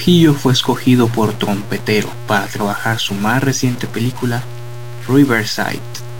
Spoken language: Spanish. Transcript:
Trujillo fue escogido por Trompetero para trabajar su más reciente película "Riverside".